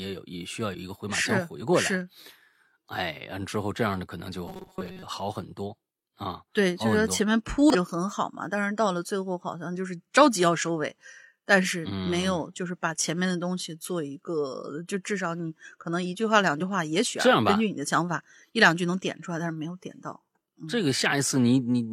也有也需要有一个回马枪回过来，哎，然后之后这样的可能就会好很多啊。对，就是前面铺就很好嘛，但是到了最后好像就是着急要收尾，但是没有就是把前面的东西做一个，就至少你可能一句话两话，也许这样吧，根据你的想法，一两句能点出来，但是没有点到。这个下一次你你